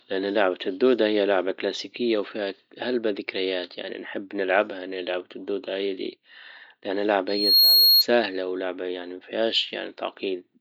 لان لعبة الدودة هي لعبة كلاسيكية وفيها هلبا ذكريات يعني نحب نلعبها لعبة الدوده هيدى يعني لعبة هي اللعبة ساهلة واللعبة يعني ما فيهاش يعني تعقيد